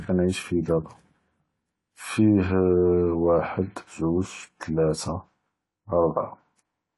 לחנעיש פיה דאבא, פיה וחד זוג תלתה רבעה,